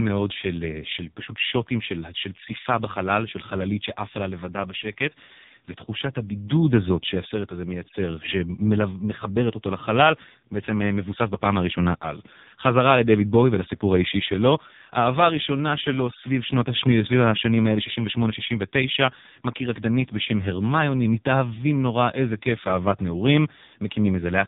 מאוד של, אה, של פשוט שוטים, של, של ציפה בחלל, של חללית שעפה לה לבדה בשקט, ותחושת הבידוד הזאת שהסרט הזה מייצר, שמחברת אותו לחלל, בעצם אה, מבוסס בפעם הראשונה אז. חזרה לדויד בוי ולסיפור האישי שלו. האהבה הראשונה שלו סביב, שנות השני, סביב השנים האלה, 68-69, מכיר רקדנית בשם הרמיוני, מתאהבים נורא, איזה כיף, אהבת נעורים, מקימים איזה להקה